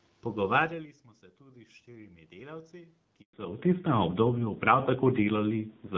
Pogovarjali smo se tudi s štirimi delavci, so v tistem obdobju prav tako delali